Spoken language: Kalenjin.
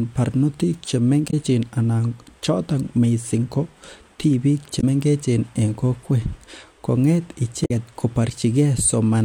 barnotik chemengechen anan choto missing ko tibik chemengech en kokwet kong'et icheket kobarchike somanet